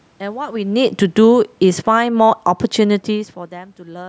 and what we need to do is find more opportunities for them to